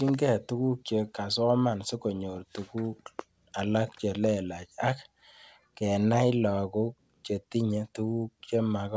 kilchinikei tuguk che kasoman sikonyor tuguk alak che lelach ak kenai lakok chetinye tuguk chemakatin